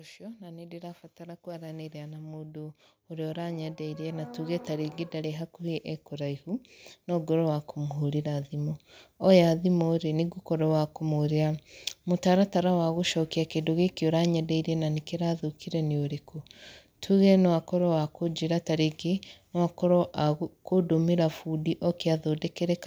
ũcio, na nĩ ndĩrabatara kwaranĩria na mũndũ ũrĩa ũranyendeirie na tuge tarĩngĩ ndarĩ hakuhĩ e kũraihu, no ngorwo wa kũmũhũrĩra thimũ. Oya thimũ rĩ, nĩ ngũkorwo wa kũmũũria mũtaratara wa gũcokia kĩndũ gĩkĩ ũranyendeirie kĩndũ gĩkĩ ũranyendeirie nĩ ũrĩkũ? Tuge no akorwo wa kũnjĩra tarĩngĩ, no akorwo kũndũmĩra bundi oke athondekere